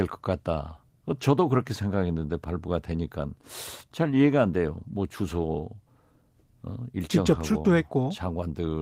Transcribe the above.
것 같다. 저도 그렇게 생각했는데 발부가 되니까 잘 이해가 안 돼요. 뭐 주소 어, 일정하고 출도했고 장관들이